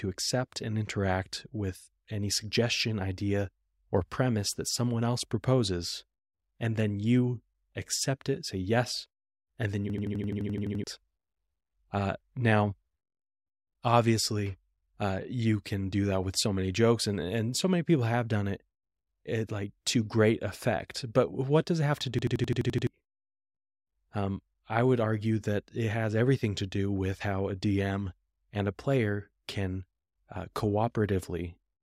accept and interact with any suggestion, idea, or premise that someone else proposes, and then you accept it, say yes, and then you it. Uh, now, obviously, uh, you can do that with so many jokes, and, and so many people have done it, it like to great effect. But what does it have to do D? Um, I would argue that it has everything to do with how a DM and a player can uh, cooperatively